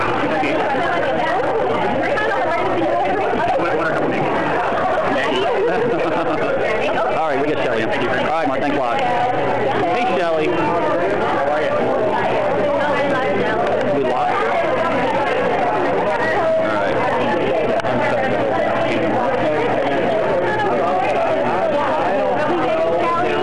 right, Mark. Thanks a lot. Hey, Shelly.